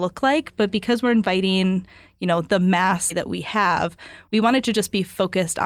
look like. But because we're inviting, you know, the mass that we have, we wanted to just be focused